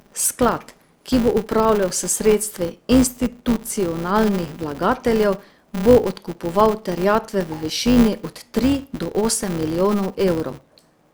Sklad, ki bo upravljal s sredstvi institucionalnih vlagateljev, bo odkupoval terjatve v višini od tri do osem milijonov evrov.